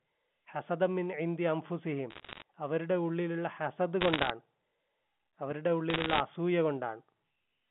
ഹസദമ്മിൻ India അംഫുസിയും അവരുടെ ഉള്ളിലുള്ള ഹസദ് കൊണ്ടാണ് അവരുടെ ഉള്ളിലുള്ള അസൂയ കൊണ്ടാണ്